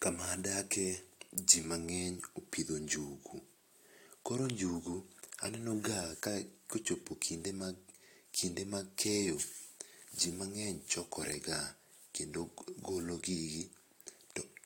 Kama adake ji mang'eny opidho njugu. Koro njugu anenoga kochopo kinde mag keyo, ji mang'eny chokorega kendo golo gigi ,to